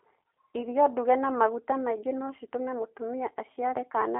Irio nduge na maguta maingĩ no citûme mũtumia aciare kana